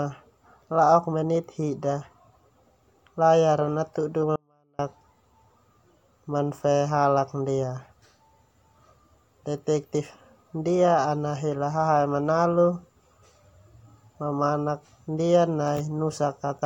la'ok menit hida layar a nayudu mamanak manfe halak ndia. Detektif ndia ana hela hahae manalu, mamanak ndia nai nusa ina